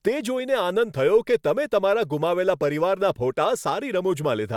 તે જોઈને આનંદ થયો કે તમે તમારા ગુમાવેલા પરિવારના ફોટા સારી રમૂજમાં લીધા.